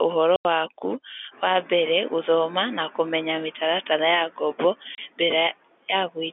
ũhoro waku, wa mbere, gũthoma na kũmenya mĩtaratara ya ngombo mbere ya